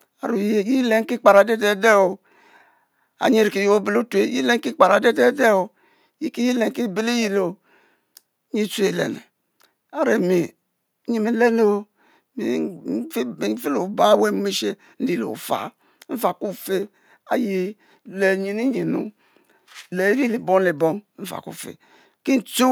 arue ye ye elen ki kparade de de oo, anyẹ kiye obe le ofue ye elenki kpara de de de, ye kilenki e’be liyeloo. nyi tue e’lenue a’re mi, nyi mi n leuu, mi’ n’fe le oba awu emom eshe mi le o’fa, nta ko’ fo, ayi le nyeuu nyeuu, le ini lebong lebong a’fa ko fa ki ntuwue